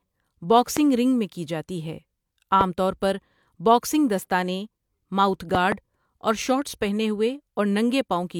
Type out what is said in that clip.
boxing ring میں کی جاتی ہے، عام طور پر باکسنگ دستانے، ماؤتھ گارڈ اور شارٹس پہنے ہوئے، اور ننگے پاؤں کی